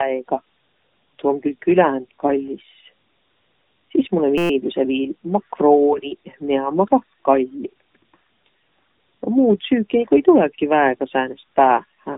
väega. Tuu om külq küländ kallis. Sis mullõ miildüseq viil makrooniq, miä ommaq kah kalliq. Muud süüki niguq ei tulõkiq väega säänest päähä,